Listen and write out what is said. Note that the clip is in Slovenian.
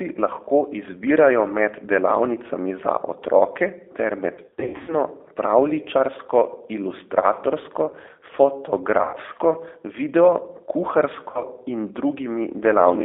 lahko izbirajo med delavnicami za otroke ter med plesno, pravljičarsko, ilustratorsko, fotografsko, video, kuharsko in drugimi delavnicami.